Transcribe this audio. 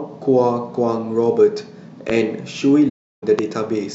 Kuo Kwong Robert and Shui The Database